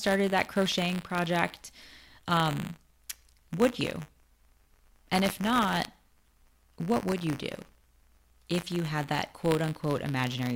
started that crocheting project? Um, would you? And if not, what would you do? if you had that quote unquote imaginary